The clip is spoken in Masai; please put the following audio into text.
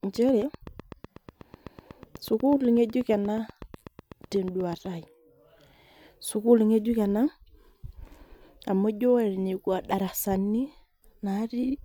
njere, sukuul ng'ejuk ena teduata ai. Sukuul ng'ejuk ena, amu ijo ore nekwa darasani natii